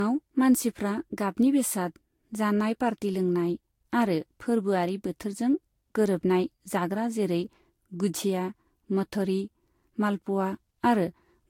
मानसिफ्रा गाबनि बेसाद, जानाय, पार्टी लोंनाय आरो फोरबोआरि बोथोरजों गोरोबनाय जाग्रा जेरै गुझिया, मठरी, मालप'आ आरो